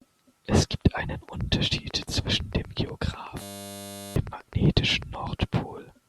Es gibt einen Unterschied zwischen dem geografischen dem magnetischen Nordpol.